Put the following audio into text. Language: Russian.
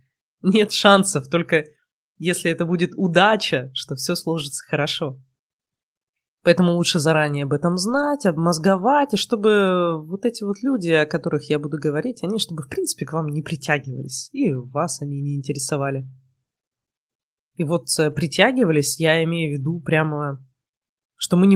нет шансов, только если это будет удача, что все сложится хорошо. Поэтому лучше заранее об этом знать, обмозговать, и чтобы вот эти вот люди, о которых я буду говорить, они чтобы в принципе к вам не притягивались, и вас они не интересовали. И вот э, притягивались, я имею в виду прямо что мы не